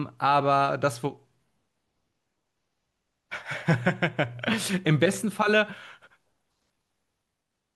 aber das, wo im besten Falle